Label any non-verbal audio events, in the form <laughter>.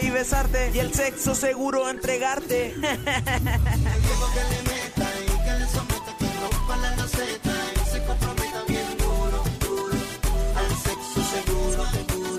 y besarte. Y el sexo seguro entregarte. <laughs>